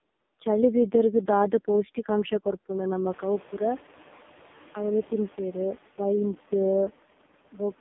ഛ്ഹലിവിദുര്ഗു ദദ പോസ്തിക। അമ്സ കോര്പുനു നമക ആപുര ഔലു ഥിമ്പേഇരു। വിനേസു, ബുക്ക,